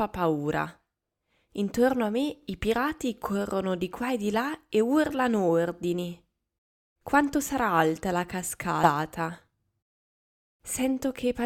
paura. Intorno a me i pirati corrono di qua e di là e urlano ordini. Quanto sarà alta la cascata? terrorizzata. Sento che